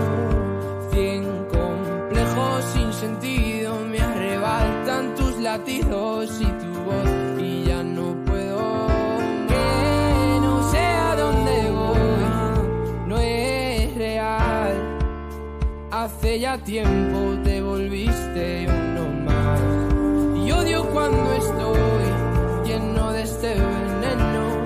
razón. Cien complejos sin sentido me arrebatan tus latidos y tu voz y ya no Hace ya tiempo te volviste uno más. Y odio cuando estoy lleno de este veneno